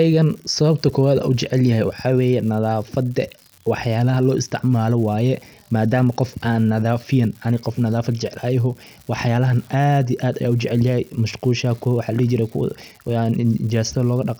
Shaygan sababta kowaad an u jecelyahay waxaa weye nadaafada waxyalaha lo isticmaala waye maadama qof aan nadaafiyan ani qof aa nadafad jecel aan yaho waxyalahan aad iyo aad ayan u jecelyahay musqusha kow waxa ladhihi jire ee nijasada loogadhaqa